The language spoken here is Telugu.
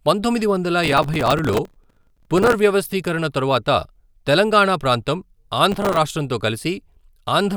పంతొమ్మిది వందల యాభై ఆరులో పునర్వ్యవస్థీకరణ తరువాత, తెలంగాణా ప్రాంతం ఆంధ్ర రాష్ట్రంతో కలిసి